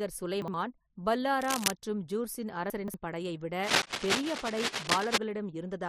சுலைமான், பால்ஹாரா மற்றும் ஜுர்ஸின் அரசரின் படையைவிடப் பெரிய படை பாலர்களிடம் இருந்ததாகக்